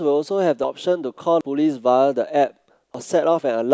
will also have the option to call police via the app or set off an alarm